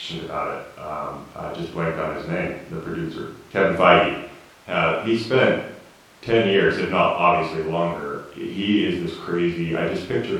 about it. Um, I just blanked on his name, the producer, Kevin Feige. Uh, he spent 10 years, if not obviously longer. He is this crazy. I just picture